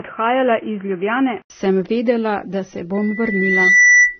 odhajala iz Ljubljane, sem vedela, da se bom vrnila.